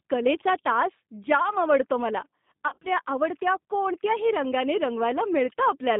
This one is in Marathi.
कलेचा तास जाम आवडतो मला. आपल्या आवडत्या कोणत्याही रंगाने रंगवायला मिळतं आपल्याला.